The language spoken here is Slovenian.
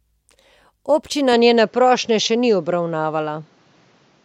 Občina njene prošnje še ni obravnavala.